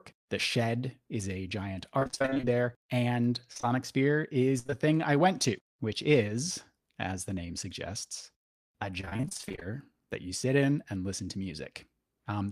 The Shed is a giant arts venue there. And Sonic Sphere is the thing I went to, which is, as the name suggests, a giant sphere that you sit in and listen to music. Um,